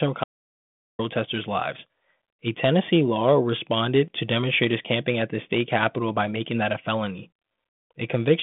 term protesters' lives. A Tennessee law responded to demonstrators camping at the state capitol by making that a felony. A conviction